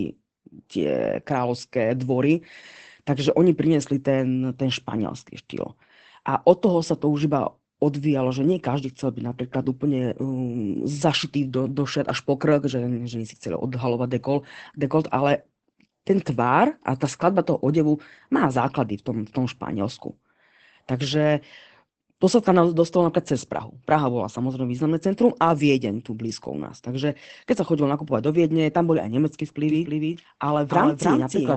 tie kráľovské dvory. Takže oni priniesli ten, ten španielský štýl. A od toho sa to už iba odvíjalo, že nie každý chcel byť napríklad úplne um, zašitý do, do šiat až po krk, že, že nie si chceli odhalovať dekol, dekolt, ale ten tvár a tá skladba toho odevu má základy v tom, v tom Španielsku. Takže uh, Dosadka nás dostala napríklad cez Prahu. Praha bola samozrejme významné centrum a Viedeň tu blízko u nás. Takže keď sa chodilo nakupovať do Viedne, tam boli aj nemecké vplyvy, ale v rámci, napríklad